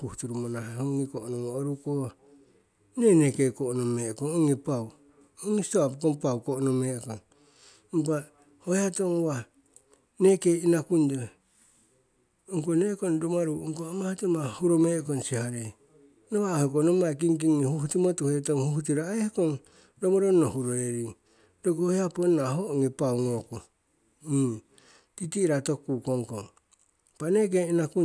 huhturungmo nahah ongi ko'nomung, oruko neneke ko'neme'kong ongi pau. ongi stoa pokong pau ko; nome'kong. Impa ho hiya tiwo ngawah neke inakungyo ongko nekong rumnaru ongko nekong hurome'kong siharei nawa' hoko nommai kingkingi huhtimotuhetong, huhtiro ai ehkong noworingno hurorehni. Roki hiya ponna ho ongi pau ngokong. Titi'ra toku kukongkong, impa nee kee ina